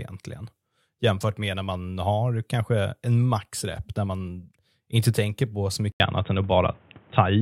egentligen. Jämfört med när man har kanske en maxrep där man inte tänker på så mycket annat än att bara ta